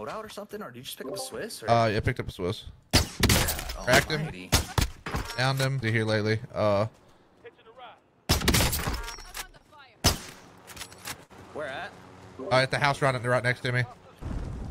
loadout or something, or did you just pick up a Swiss? Or? Uh, yeah, I picked up a Swiss. Yeah, oh, Cracked almighty. him. Downed him. To here lately. Uh. Where at? Uh, at the house right, right next to me.